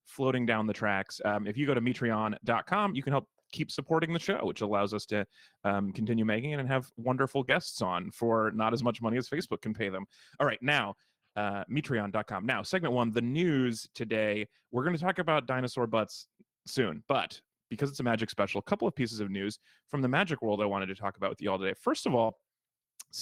floating down the tracks. Um, if you go to metreon.com, you can help keep supporting the show, which allows us to um, continue making it and have wonderful guests on for not as much money as Facebook can pay them. All right, now uh, metreon.com. Now, segment one, the news today. We're going to talk about dinosaur butts soon, but because it's a magic special, a couple of pieces of news from the magic world I wanted to talk about with you all today. First of all,